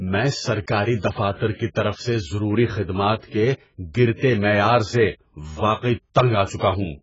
میں سرکاری دفاتر کی طرف سے ضروری خدمات کے گرتے معیار سے واقعی تنگ آ چکا ہوں۔